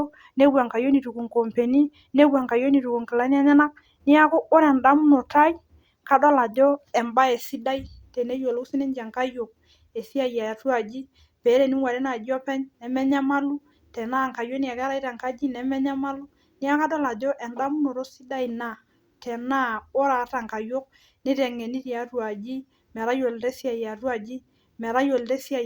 nituku inkoompeni ninepu enkayioni eituku inkilani enyanak niaku ore endamunoto aai kadol ajo embaye sidai teneyiolou siininche inkayiok esiai eeatuaji peetening'uari naaji openy nemenyamalu tenaa enkayioni ake eetai tenkaji nemenyamalu neeku kadol. ajo endamunoto sidai ina tenaa ore ata inkayiok neiteng'eni tiatu aji metayiolito esia